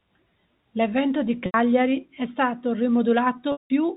L’evento di Cagliari è stato rimodulato più